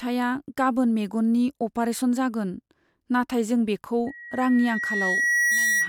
फिसाइया गाबोन मेगननि अपारेशन जागोन, नाथाय जों बेखौ रांनि आंखालाव मावनो